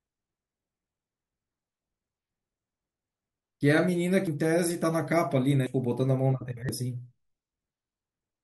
Que é a menina que, em tese, tá na capa ali, né? Tipo, botando a mão na TV, assim.